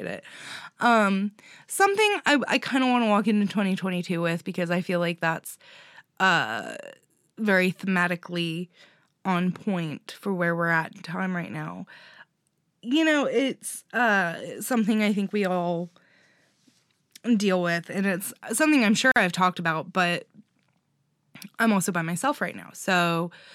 it. Um, something I, I kind of want to walk into 2022 with because I feel like that's uh, very thematically on point for where we're at in time right now. You know, it's uh, something I think we all deal with, and it's something I'm sure I've talked about, but I'm also by myself right now. So,